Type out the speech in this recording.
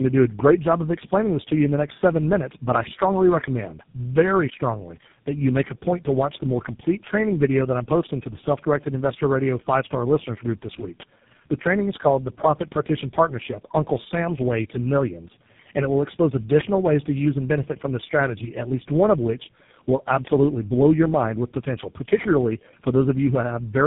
to do a great job of explaining this to you in the next seven minutes, but I strongly recommend, very strongly, that you make a point to watch the more complete training video that I'm posting to the Self Directed Investor Radio five star listeners group this week. The training is called the Profit Partition Partnership, Uncle Sam's Way to Millions, and it will expose additional ways to use and benefit from this strategy, at least one of which will absolutely blow your mind with potential, particularly for those of you who have very